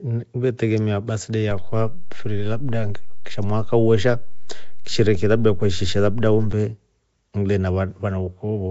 Ngivetegemia besidei yakwa mfiri labda sha mwaka wo weshangisherekee labda kwaishinsha labda umbe nile na vana ukoo